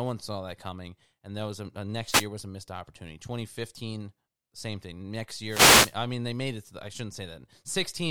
one saw that coming. And that was a, a next year was a missed opportunity. 2015, same thing. Next year, I mean, they made it the, I shouldn't say that. 16